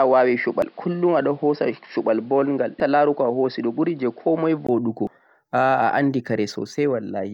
a waawi shuɓal, 'kullum' a ɗo hoosa shuɓal bongal laaru ko a hoosi ɗo ɓuri jee komay booɗugo a anndi kare soosay wallaahi,